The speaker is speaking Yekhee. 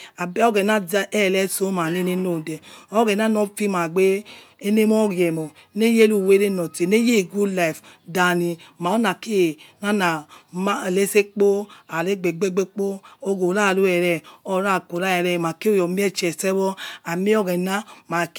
oghena zere itso mie, oghena fi magbe ene mo ghu emo ueghe good life than maikuci emale ma itse kpo uitse aigbe gbe ogue kpo ogho ra ro ere oro kora ere ma kere mie tse se wo amie oghenake